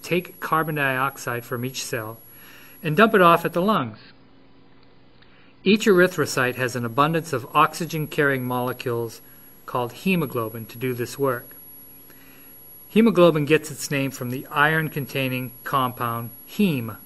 take carbon dioxide from each cell and dump it off at the lungs. Each erythrocyte has an abundance of oxygen carrying molecules called hemoglobin to do this work. Hemoglobin gets its name from the iron containing compound heme.